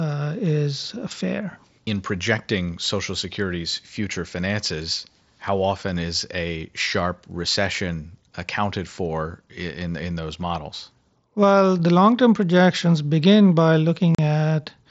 uh, is fair. In projecting Social Security's future finances, how often is a sharp recession accounted for in in those models? Well, the long term projections begin by looking at